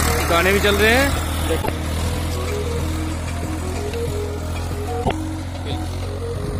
गाने भी चल रहे हैं देखो